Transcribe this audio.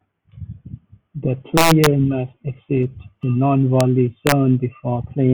The player must exit the non-volley zone before playing